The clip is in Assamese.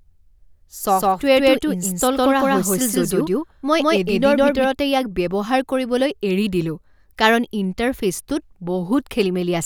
ছফ্টৱেৰটো ইনষ্টল কৰা হৈছিল যদিও মই এদিনৰ ভিতৰতে ইয়াক ব্যৱহাৰ কৰিবলৈ এৰি দিলোঁ কাৰণ ইণ্টাৰফে'চটোত বহুত খেলিমেলি